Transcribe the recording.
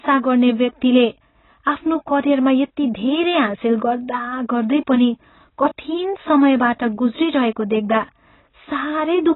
गर्ने व्यक्तिले आफ्नो करियरमा यति धेरै हासिल गर्दागर्दै पनि कठिन समयबाट गुज्रिरहेको देख्दा साह्रै